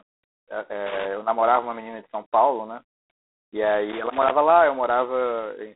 é, é, eu namorava uma menina de São Paulo, né? E aí ela morava lá, eu morava em